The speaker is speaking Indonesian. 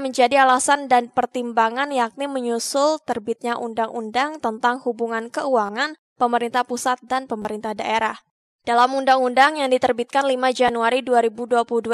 yang menjadi alasan dan pertimbangan yakni menyusul terbitnya undang-undang tentang hubungan keuangan pemerintah pusat dan pemerintah daerah. Dalam undang-undang yang diterbitkan 5 Januari 2022